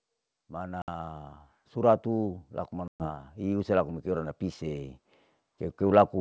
Mana suratu hiu selaku mau pi ora napise, keu keu laku